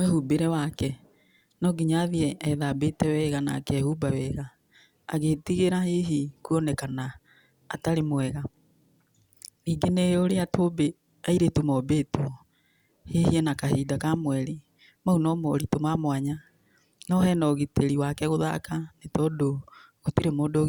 Mwĩhumbĩre wake, no nginya athiĩ ethambĩte wega, na akehumba wega agĩtigĩra hihi kũonekana atarĩ mwega. Ningĩ nĩ ũrĩa tũmbĩ airĩtu mombĩtwo. Hihi ena kahinda ka mweri, mau no morito ma mwanya. No hena ũgitĩri wake gũthaka nĩ tondũ gũtirĩ mũndũ